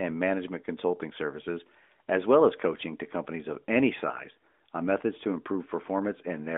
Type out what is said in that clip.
and management consulting services, as well as coaching to companies of any size on methods to improve performance in their